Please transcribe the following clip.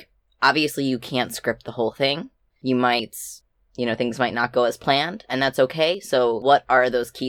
obviously you can't script the whole thing you might you know things might not go as planned and that's okay so what are those key